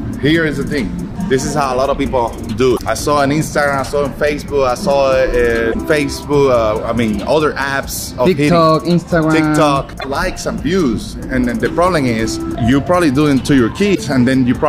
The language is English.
Here is the thing. This is how a lot of people do I saw on Instagram, I saw on Facebook, I saw it in Facebook, uh, I mean, other apps. Of TikTok, hitting, Instagram. TikTok, likes and views. And the problem is, you're probably doing to your kids and then you're